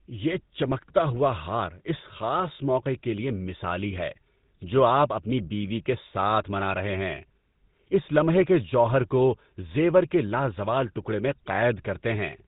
یہ چمکتا ہوا ہار اس خاص موقع کے لیے مثالی ہے جو آپ اپنی بیوی کے ساتھ منا رہے ہیں، اس لمحے کے جوہر کو زیور کے لازوال ٹکڑے میں قید کرتے ہیں۔